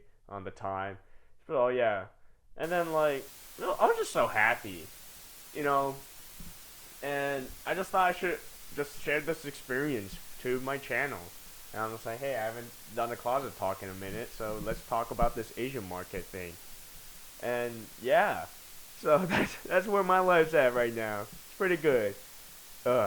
on the time. oh yeah, and then like I was just so happy, you know, and I just thought I should just share this experience to my channel. And I'm just like, hey, I haven't done a closet talk in a minute, so let's talk about this Asian market thing. And yeah, so that's that's where my life's at right now. It's pretty good. Uh,